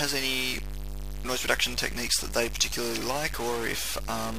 has any noise reduction techniques that they particularly like or if um,